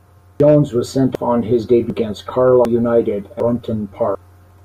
Jones' was sent-off on his debut against Carlisle United Brunton Park.